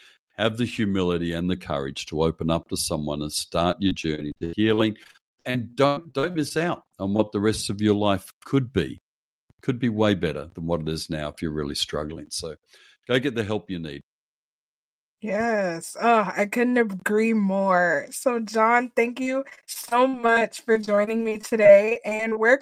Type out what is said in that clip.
Have the humility and the courage to open up to someone and start your journey to healing. And don't don't miss out on what the rest of your life could be. Could be way better than what it is now if you're really struggling. So go get the help you need. Yes. Oh, I couldn't agree more. So, John, thank you so much for joining me today. And where